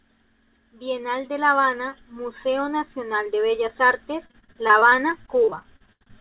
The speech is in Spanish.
Bienal de La Habana, Museo Nacional de Bellas Artes, La Habana, Cuba.